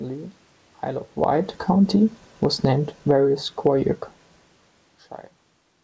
Isle of Wight County, was named Warrosquyoake Shire.